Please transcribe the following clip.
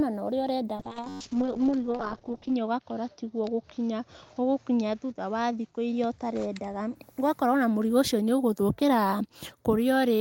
norĩa ũrendaga mũrigo waku ũkinye, ũgakora tiguo gũkinya, ũgũkinya thutha wa thikũ iria ũtarandaga, ũgakora ona mũrigo ũcio nĩ ũgũthũkĩra kũrĩa ũrĩ